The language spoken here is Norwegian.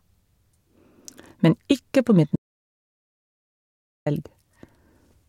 Men IKKE på Midnight helg.